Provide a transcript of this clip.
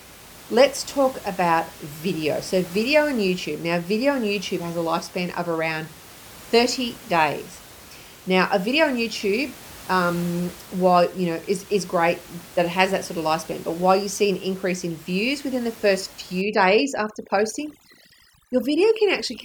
Let's talk about video. So, video on YouTube. Now, video on YouTube has a lifespan of around 30 days. Now, a video on YouTube um, while you know is is great that it has that sort of lifespan. But while you see an increase in views within the first few days after posting, your video can actually